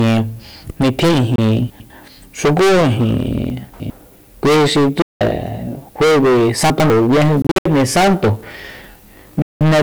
ijin nitjin ijin xuku ijin kui xi tsúre juevesanto biernesanto biejne